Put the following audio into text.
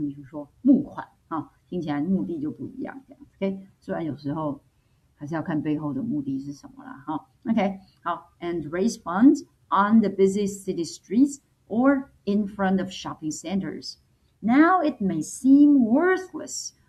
你就说募款啊，听起来目的就不一样这样。OK，虽然有时候。还是要看背后的目的是什么啦。哈，OK，好，and raise funds on the busy city streets or in front of shopping centers. Now it may seem worthless